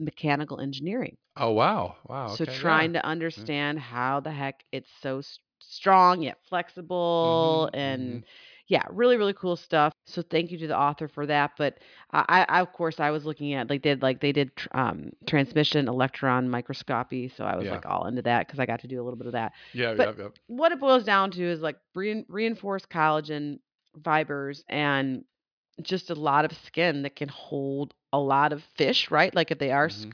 mechanical engineering. Oh, wow. Wow. So, okay, trying yeah. to understand how the heck it's so st- strong yet flexible mm-hmm, and mm-hmm. yeah really really cool stuff so thank you to the author for that but I, I of course i was looking at like they did like they did um, transmission electron microscopy so i was yeah. like all into that because i got to do a little bit of that yeah but what it boils down to is like re- reinforced collagen fibers and just a lot of skin that can hold a lot of fish, right? Like if they are mm-hmm.